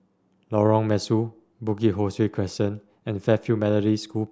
Lorong Mesu Bukit Ho Swee Crescent and Fairfield Methodist School